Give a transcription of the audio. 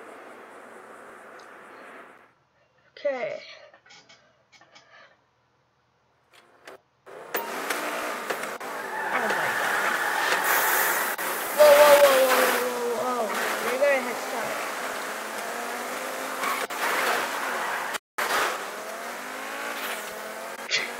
Okay. I